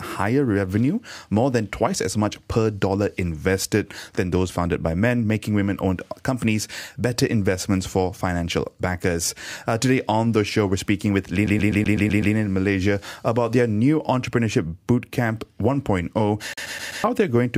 higher revenue, more than twice as much per dollar invested than those founded by men, making women owned companies better investments for financial backers. Uh, today, Today on the show, we're speaking with Lean in Malaysia about their new Entrepreneurship Bootcamp 1.0 how they're going to